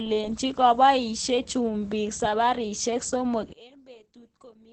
kolenji ngoboishe chumbik sabarishek somok eng betut komi